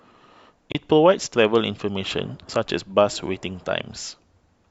it provides travel information such as bus waiting times